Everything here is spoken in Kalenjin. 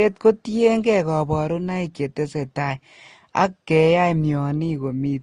kotiengee kaborunoik chetesetai ak keyai mionik komiten